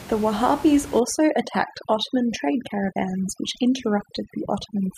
The Wahhabis also attacked Ottoman trade caravans which interrupted the Ottoman